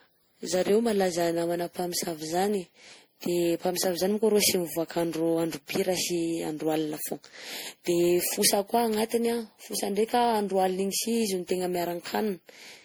zareo malaza namana mpamosavy izany de mpamosavy izany monko arô sy mivoaka andro andro bi raha sy andro alina foagna. _x000D_ De fosa koa agnatiny a, fosa ndraika andro alina igny si izy no tegna miaran-kanina,